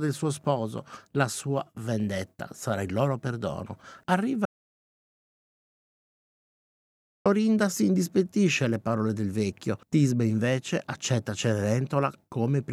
del suo sposo, la sua vendetta sarà il loro perdono. Arriva Clorinda si indispettisce alle parole del vecchio. Tisbe invece accetta Cenerentola come